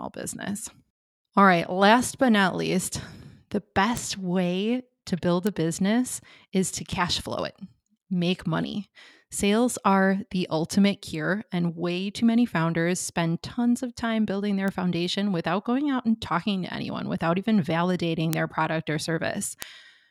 business. All right, last but not least, the best way to build a business is to cash flow it, make money. Sales are the ultimate cure, and way too many founders spend tons of time building their foundation without going out and talking to anyone, without even validating their product or service.